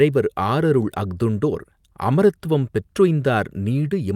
ஆரருள் அஃதுண்டோர் அமரத்வம் பெற்றுய்ந்தார் நீடு